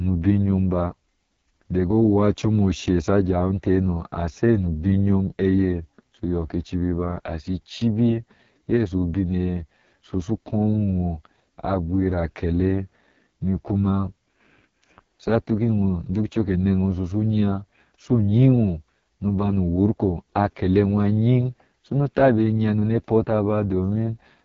ni ubinyomba daga awóí come encle sha jawi inte no ashai nu ubin yom eye yɔɔk icibi baa ashi icibi ye shu ubine eya shu kóó jiwɔɔ a gwira akele ni, kuma shatuk uwɔɔduk acu anaŋ ewɔɔ shishu nyiŋa shu yiws nubanu worko akele wɔɔ anyin shunu taba ne yiŋa nune pota ba domin